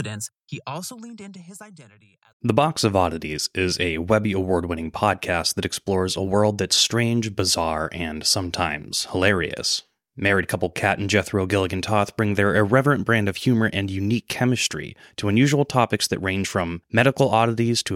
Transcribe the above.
he also leaned into his identity. As- the Box of Oddities is a Webby award winning podcast that explores a world that's strange, bizarre, and sometimes hilarious. Married couple Kat and Jethro Gilligan Toth bring their irreverent brand of humor and unique chemistry to unusual topics that range from medical oddities to